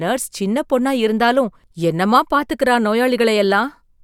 Nurse சின்ன பொண்ணா இருந்தாலும் என்னவா பாத்துக்குறா நோயாளிகளை எல்லாம்!